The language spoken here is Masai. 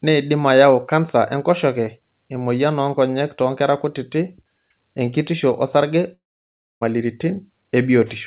neidim ayau canser enkoshoke, emoyian onkonyek tonkera kutiti, enkitisho osarge nyamaliritin ebiotisho.